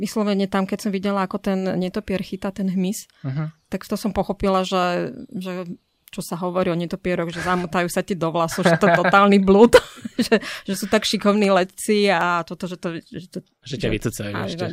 Vyslovene tam, keď som videla, ako ten netopier chytá ten hmyz, uh-huh. tak to som pochopila, že, že čo sa hovorí o netopieroch, že zamotajú sa ti do vlasov, že to je totálny blúd, že, že sú tak šikovní letci a toto, že to... Že, to, že ťa vycúcajú ešte.